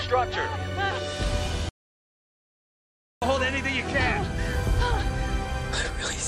structure. hold of anything you can. I'm really